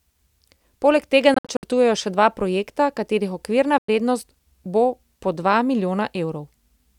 Poleg tega načrtujejo še dva projekta, katerih okvirna vrednost bo po dva milijona evrov.